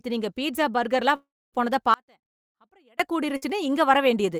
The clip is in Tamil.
நீங்க பீட்ஸா, பர்கர்லாம் போனத எடக் கூடிருச்சுன்னு இங்க வர வேண்டியது.